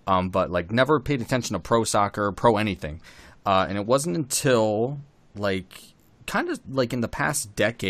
um, but like never paid attention to pro soccer, pro anything. Uh, and it wasn't until like kind of like in the past decade